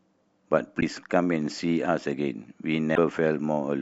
but please come and see us again we never felt more